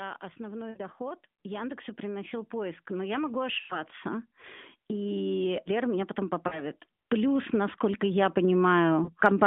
основной доход Яндексу приносил поиск, но я могу ошибаться. И Лера меня потом поправит. Плюс, насколько я понимаю,